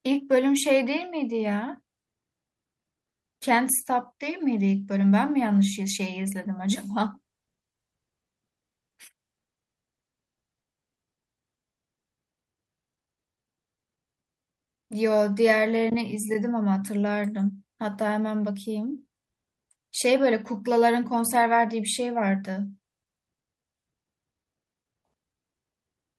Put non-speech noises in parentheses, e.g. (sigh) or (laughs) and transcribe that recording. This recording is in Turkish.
İlk bölüm şey değil miydi ya? Can't Stop değil miydi ilk bölüm? Ben mi yanlış şeyi izledim acaba? (laughs) Yo, diğerlerini izledim ama hatırlardım. Hatta hemen bakayım. Şey böyle kuklaların konser verdiği bir şey vardı.